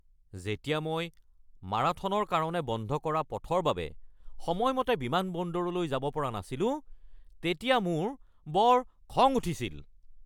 যেতিয়া মই মাৰাথনৰ কাৰণে বন্ধ কৰা পথৰ বাবে সময়মতে বিমানবন্দৰলৈ যাব পৰা নাছিলো তেতিয়া মোৰ বৰ খং উঠিছিল।